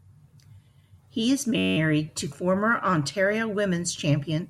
He is married to former Ontario women's champion